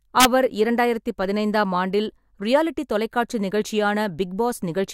அவர் இரண்டாயிரத்து பதினைந்தாம் ஆண்டில் ரியாலிட்டி தொலைக்காட்சி நிகழ்ச்சியான பிக் பாஸ்